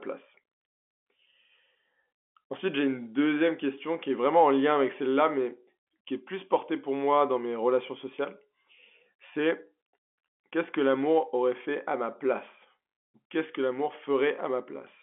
place Ensuite, j'ai une deuxième question qui est vraiment en lien avec celle-là, mais qui est plus portée pour moi dans mes relations sociales. C'est Qu'est-ce que l'amour aurait fait à ma place Qu'est-ce que l'amour ferait à ma place